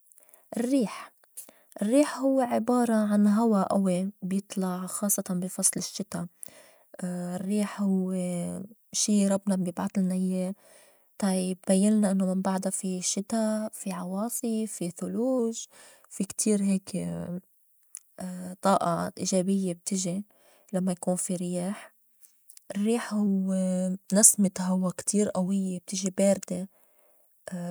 الرّيح، الرّيح هوّ عِبارة عن هوا أوي بيطلع خاصّتاً بي فصل الشّتا. الرّيح هوّ شي ربنا بيبعتلنا ياه تا يبيّنلنا إنّو من بعدا في شتا، في عواصف، في ثلوج، في كتير هيكي طاقة إيجابيّة بتيجي لمّا يكون في رياح. الرّيح هوّ نسمة هوا كتير قويّة بتيجي باردة